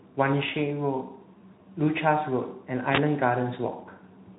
Wan Shih Road Leuchars Road and Island Gardens Walk